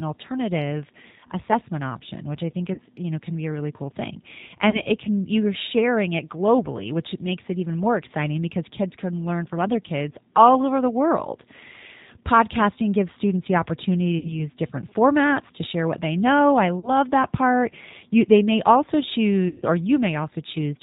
alternative assessment option, which I think is, you know, can be a really cool thing. And it can, you're sharing it globally, which makes it even more exciting because kids can learn from other kids all over the world. Podcasting gives students the opportunity use different formats to share what they know. I love that part. You, they may also choose, or you may also choose,